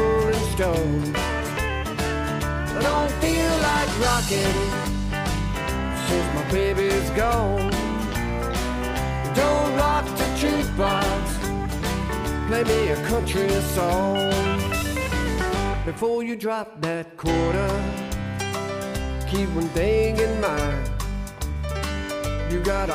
Rolling Stones. I don't feel like rocking since my baby's gone. Don't rock the jukebox. Play me a country song before you drop that quarter keep one thing in mind. You got a